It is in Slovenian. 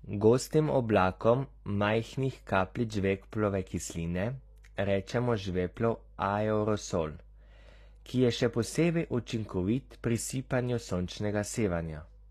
Gostim oblakom majhnih kapljic žveplove kisline rečemo žveplov aerosol, ki je še posebej učinkovit pri sipanju sončnega sevanja.